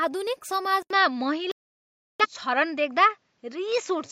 आधुनिक समाजमा महिला क्षरण देख्दा रिस उठ्छ।